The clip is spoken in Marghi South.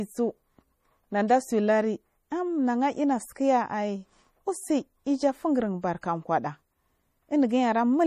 sisu kidatsi lori amma naga matslu ya use ijugungre barka kwa ɗa imigi ara nuwe